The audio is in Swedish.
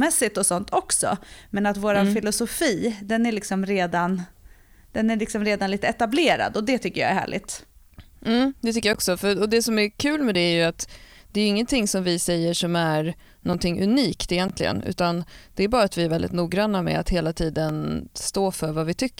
och sånt också. Men att vår mm. filosofi, den är liksom redan den är liksom redan lite etablerad och det tycker jag är härligt. Mm, det tycker jag också. För, och Det som är kul med det är ju att det är ingenting som vi säger som är någonting unikt egentligen utan det är bara att vi är väldigt noggranna med att hela tiden stå för vad vi tycker.